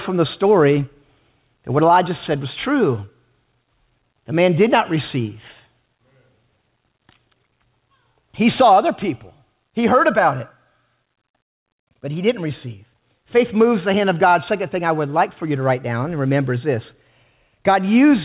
from the story that what Elijah said was true. The man did not receive. He saw other people, he heard about it, but he didn't receive. Faith moves the hand of God. Second thing I would like for you to write down and remember is this God